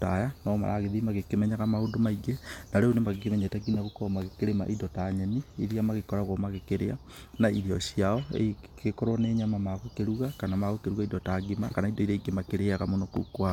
ta aya no magĩthiaga magĩkĩmenyaga maũndũ maingĩ. Tarĩu nĩ makĩmenyete nginya gũkorwo makĩrĩma indo ta nyeni iria magĩkoragwo magĩkĩrĩa na irio ciao , ingĩgĩkorwo nĩ nyama magũkĩruga kana magũkĩruga indo ta ngima kana indo iria ingĩ magĩkĩrĩaga mũno kũu kwao.